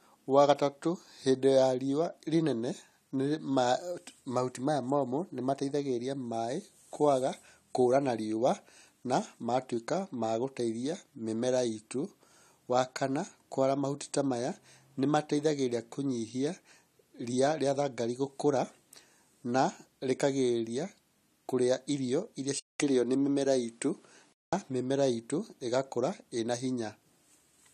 Wagatatũ, hĩndĩ ya rĩũa rĩnne, mahui maya momũ, nĩ mateithagĩrĩrĩia maĩ, kwaga kũra na rĩua, na magatuĩka ma gũteithia mĩmera itũ. Wa kana kwara mahuti ta maya, nĩ mateithagĩrĩria kũnyihia ria rĩa thangari gũkũra, na rĩkagĩrĩrĩria kũrĩa irio irĩa cingĩrĩywonĩ mĩmera ĩtũ, na mĩmera ĩtu ĩgakũra ĩna hinya.